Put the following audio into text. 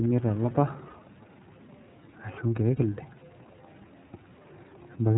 imiet to lapa ashu inkeek ile ebaki